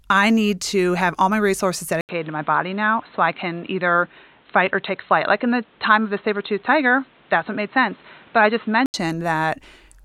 I need to have all my resources dedicated to my body now so I can either fight or take flight. Like in the time of the saber toothed tiger, that's what made sense. But I just mentioned that